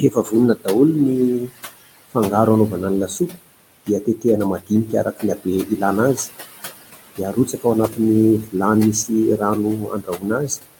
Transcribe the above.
Rehefa vonona daholo ny fangaro hanaovana ny lasopy dia tetehana madinika araka ny habe ilana azy. Dia arotsaka ao anatin'ny vilany misy rano andrahoana azy.